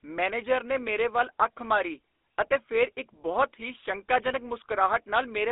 manager ਨੇ ਮੇਰੇ ਵੱਲ ਅੱਖ ਮਾਰੀ ਅਤੇ ਫਿਰ ਇੱਕ ਬਹੁਤ ਹੀ ਸ਼ੰਕਾਜਨਕ ਮੁਸਕਰਾਹਟ ਨਾਲ ਮੇਰੇ